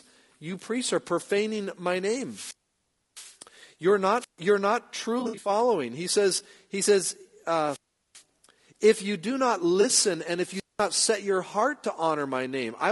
you priests are profaning my name. You're not, you're not truly following. He says, he says uh, If you do not listen and set your heart to honor my name, I